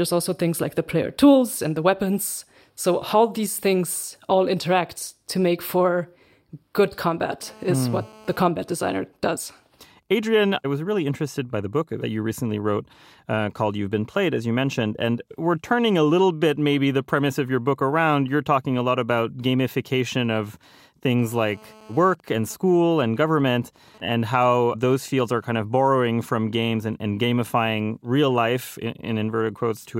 There's also things like the player tools and the weapons. So how these things all interact to make for good combat is mm. what the combat designer does. Adrian, I was really interested by the book that you recently wrote uh, called You've Been Played, as you mentioned. And we're turning a little bit, maybe, the premise of your book around. You're talking a lot about gamification of things like work and school and government, and how those fields are kind of borrowing from games and, and gamifying real life, in, in, inverted quotes, to